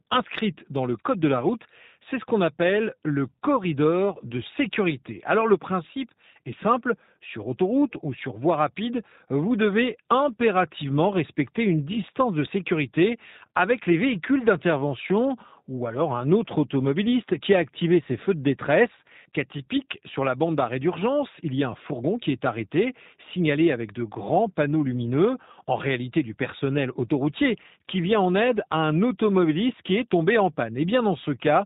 inscrite dans le code de la route. C'est ce qu'on appelle le corridor de sécurité. Alors le principe est simple. Sur autoroute ou sur voie rapide, vous devez impérativement respecter une distance de sécurité avec les véhicules d'intervention ou alors un autre automobiliste qui a activé ses feux de détresse. typique, sur la bande d'arrêt d'urgence, il y a un fourgon qui est arrêté, signalé avec de grands panneaux lumineux, en réalité du personnel autoroutier, qui vient en aide à un automobiliste qui est tombé en panne. Et eh bien dans ce cas,